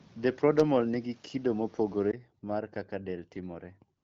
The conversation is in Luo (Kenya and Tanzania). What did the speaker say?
The prodromal ni gi kido mopogore mar kaka del timore .